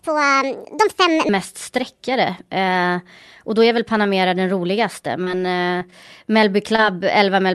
på um, de fem mest sträckare. Eh, och då är väl Panamera den roligaste. Men Melby Club, 11 Melby